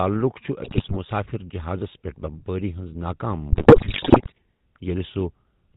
تعلُق چھُ أکِس مسافر جہازَس پٮ۪ٹھ بمبٲری ہٕنٛز ناکام کوٗشش سۭتۍ ییٚلہِ سُہ